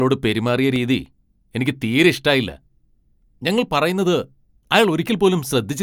പെരുമാറിയ രീതി എനിക്ക് തീരെ ഇഷ്ടായില്ല, ഞങ്ങൾ പറയുന്നത് അയാൾ ഒരിക്കൽ പോലും ശ്രദ്ധിച്ചില്ല.